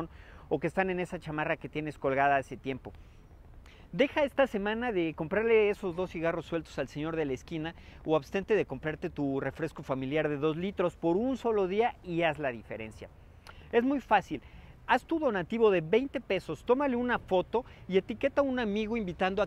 o que están en esa chamarra que tienes colgada hace tiempo. Deja esta semana de comprarle esos dos cigarros sueltos al señor de la esquina o abstente de comprarte tu refresco familiar de 2 litros por un solo día y haz la diferencia. Es muy fácil. Haz tu donativo de 20 pesos, tómale una foto y etiqueta a un amigo invitando a